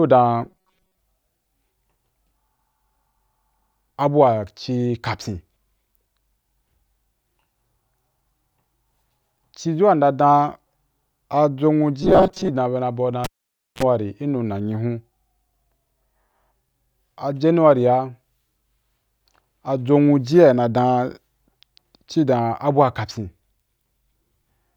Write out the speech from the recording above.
dan a bua ci kapyin ci za a nna dan a jonwuji ci, dan be na bau dan january i nu nanyi hun, a january’a a jonwujia i na dan ci dan abua kapyin